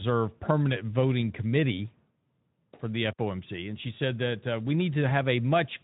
Reserve Permanent Voting Committee for the FOMC. And she said that uh, we need to have a much